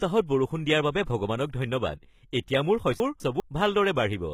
সপ্তাহত বৰষুণ দিয়াৰ বাবে ভগৱানক ধন্যবাদ। এতিয়া মোৰ শস্যবোৰ ভালদৰে বাঢ়িব।